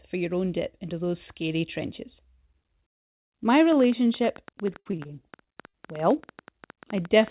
for your own dip into those scary trenches. My relationship with querying. Well, I definitely